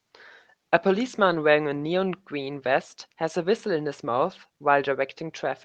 A policeman wearing a neon green vest has a whistle in his mouth while directing traffic.